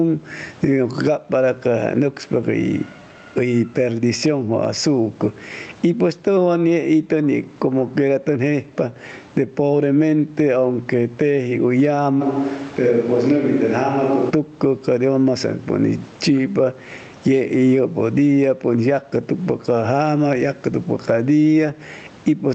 tun si no que cab para que nucspa para cay uy perdición a'suco y pues tuwan yeiy tun ye como quera tun jejpa de pobre mente aunque teji u yamu pero pues numi tum jama cutucu ca dios masan pun is u chipa yeiy yupu día pues cutucpa ca jama yacutucpa cadia y pus